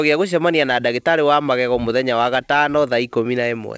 gĩa gũcemania na ndagĩtarĩ wa magego mũthenya wa gatano thaa ikũmi na ĩmwe